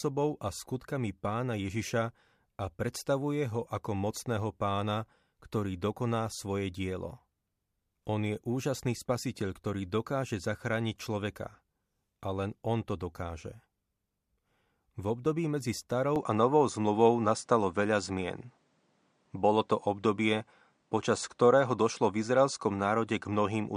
osobou a skutkami pána Ježiša a predstavuje ho ako mocného pána, ktorý dokoná svoje dielo. On je úžasný spasiteľ, ktorý dokáže zachrániť človeka. A len on to dokáže. V období medzi starou a novou zmluvou nastalo veľa zmien. Bolo to obdobie, počas ktorého došlo v izraelskom národe k mnohým